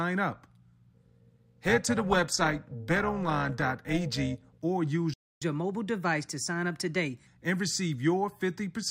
sign up. Head to the website betonline.ag or use your mobile device to sign up today and receive your 50%